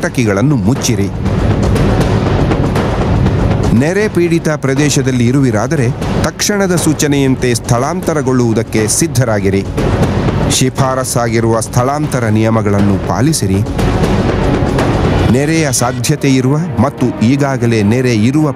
ಕಿಟಕಿಗಳನ್ನು ಮುಚ್ಚಿರಿ ನೆರೆ ಪೀಡಿತ ಪ್ರದೇಶದಲ್ಲಿ ಇರುವಿರಾದರೆ ತಕ್ಷಣದ ಸೂಚನೆಯಂತೆ ಸ್ಥಳಾಂತರಗೊಳ್ಳುವುದಕ್ಕೆ ಸಿದ್ಧರಾಗಿರಿ ಶಿಫಾರಸಾಗಿರುವ ಸ್ಥಳಾಂತರ ನಿಯಮಗಳನ್ನು ಪಾಲಿಸಿರಿ ನೆರೆಯ ಸಾಧ್ಯತೆ ಇರುವ ಮತ್ತು ಈಗಾಗಲೇ ನೆರೆ ಇರುವ